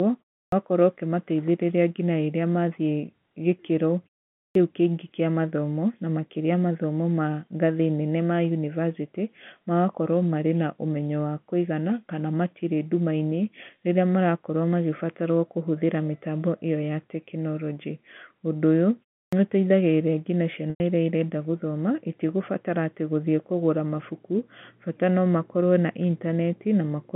ũgakorwo ũkĩmateithĩrĩria ngina rĩrĩa mathiĩ gĩkĩro kĩu kĩngĩ kĩa mathomo makĩria mathomo ma ngathĩ nene ma university, magakorwo marĩ na ũmenyo wa kũigana kana matirĩ nduma-inĩ. Rĩrĩa marakorwo magĩbatarwo kũhũthĩra mĩtambo ĩyo ya tekinoronjĩ. Ũndũ ũyũ ũteithagĩrĩria nginya ciana iria irenda gũthoma itigũbatara atĩ gũthiĩ kũgũra mabuku bata no makorwo na intaneti na makorwo